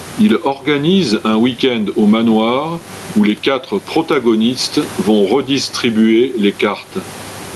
Il organise un week-end au manoir où les quatre protagonistes vont redistribuer les cartes.